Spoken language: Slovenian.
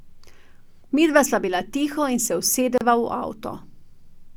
Midva sva bila tiho in se usedeva v avto.